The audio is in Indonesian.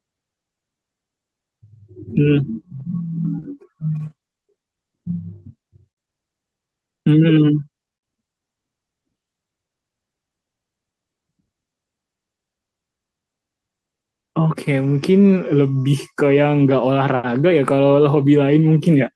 hmm. Hmm. Oke, okay, mungkin lebih ke yang nggak olahraga ya. Kalau hobi lain mungkin ya.